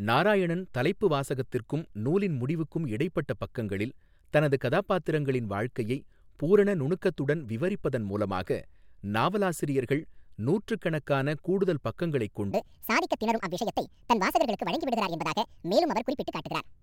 நாராயணன் தலைப்பு வாசகத்திற்கும் நூலின் முடிவுக்கும் இடைப்பட்ட பக்கங்களில் தனது கதாபாத்திரங்களின் வாழ்க்கையை பூரண நுணுக்கத்துடன் விவரிப்பதன் மூலமாக நாவலாசிரியர்கள் நூற்றுக்கணக்கான கூடுதல் பக்கங்களைக் கொண்டு சாதிக்கத் திணறும் அவ்விஷயத்தை தன் வாசகர்களுக்கு வழங்கிவிடுகிறார் என்பதாக மேலும் அவர் குறிப்பிட்டுக் காட்டுகிறார்.